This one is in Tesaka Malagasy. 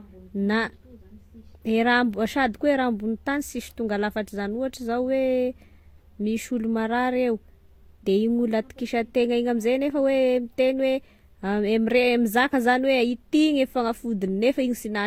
na, e raha sady koa raha ambony tany sisy tonga lafatry zany, ohatry zao hoe misy olo marary eo da io olo atokisategna igny amzay nefa hoe miteny hoe a e mire- mizaka zany hoe ity gne fagnafody nefa igny sy